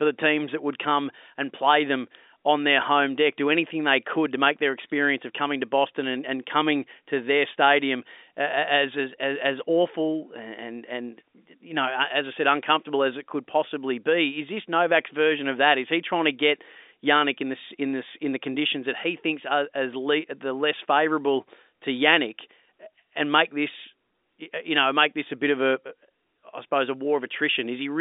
the teams that would come and play them on their home deck do anything they could to make their experience of coming to Boston and, and coming to their stadium as, as, as, as awful and, and, you know, as I said, uncomfortable as it could possibly be. Is this Novak's version of that? Is he trying to get Jannik in this in this in the conditions that he thinks are as le- the less favourable to Jannik, and make this, you know, make this a bit of a, I suppose, a war of attrition? Is he